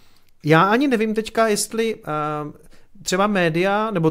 já ani nevím teďka, jestli uh, třeba média, nebo